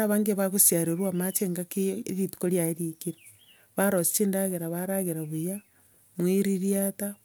abange bagosiarerwa amache engaki, ye rituko riaye riayikire, barosia chindagera baragera buya, mwaiririata,